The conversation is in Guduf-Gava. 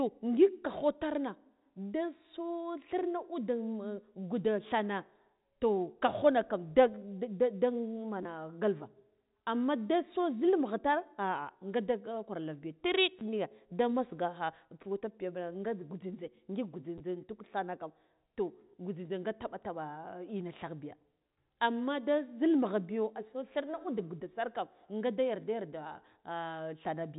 Toh ngik kakho tir na da suo thima ude ngude thana toh kakho nakam uda de damana ngalva amma da so zil mugha tar a ah ngada gwar gwar lava biya tinɗ niyi da masgakha wata piya piya nga gulzinjze ngik gujzinjze untuk thana kan toh gujzinjze ga taɓa taɓa ina tha gbiya amma da zil mugha biyo ao thirna ude gud ser kam agangada yarda yarda thana biya